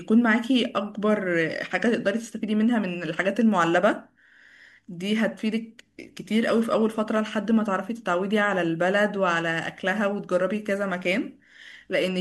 يكون معاكي اكبر حاجه تقدري تستفيدي منها من الحاجات المعلبه دي هتفيدك كتير قوي في اول فتره لحد ما تعرفي تتعودي على البلد وعلى اكلها وتجربي كذا مكان لان